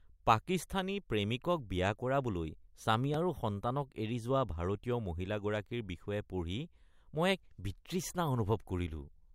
পাকিস্তানী প্ৰেমিকক বিয়া কৰাবলৈ স্বামী আৰু সন্তানক এৰি যোৱা ভাৰতীয় মহিলাগৰাকীৰ বিষয়ে পঢ়ি মই এক বিতৃষ্ণা অনুভৱ কৰিলো।